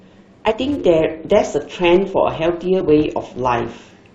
I think there there's a trend for a healthier way of life